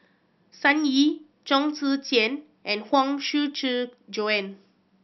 Sun Yee Chong Tze Chien and Huang Shiqi Joan